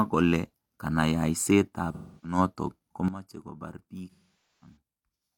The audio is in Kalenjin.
kole kanayaiseet ab mionotok komache kobar biik